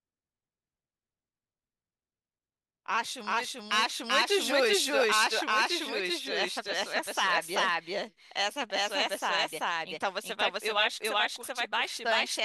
acho muito, acho muito justo, acho muito justo. Essa pessoa é sábia. Essa pessoa é sábia. Então você vai, eu acho que você vai curtir bastante